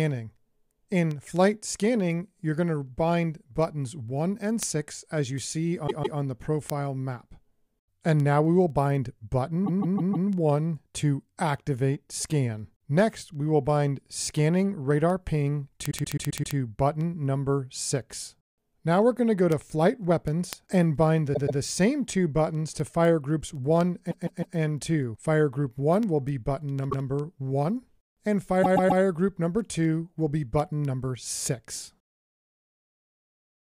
In flight scanning, you're going to bind buttons 1 and 6 as you see on the profile map. And now we will bind button 1 to activate scan. Next, we will bind scanning radar ping to button number 6. Now we're going to go to flight weapons and bind the same two buttons to fire groups 1 and 2. Fire group 1 will be button number 1 and fire group number 2 will be button number 6.